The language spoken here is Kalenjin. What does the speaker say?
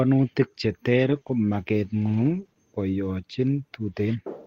Panganutik chetere makeetngung' koyochin tuteen